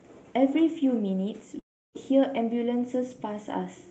every few minutes hear ambulances pass us